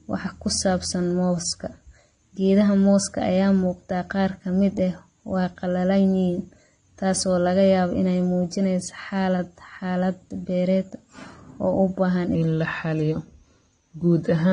waxaa kusabsan moska, geedaha moska aya muqda qar kamiid ah waa qalalanyihin tas oo laga yawa in ee mujineysa xalaad beered oo u bahan in laxaliyo gud ahan